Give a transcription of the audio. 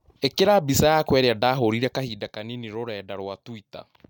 ĩkĩra mbica yakwa ĩrĩa ndahurire kahinda kanini rũrenda rũa tũita